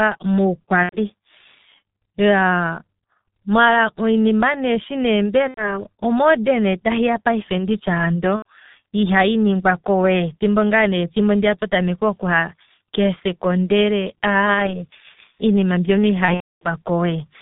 muukwambi, maala iinima nee payife shi mbela omerde ne tayi ya nditshi ando ihayi ningwako we, thimbo ngaa ne ndiya twa tameka okuha keesekondele aaye iinima mbyono ihayi ningwako we,